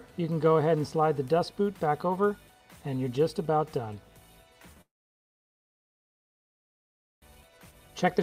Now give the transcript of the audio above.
you can go ahead and slide the dust boot back over and you're just about done. Check the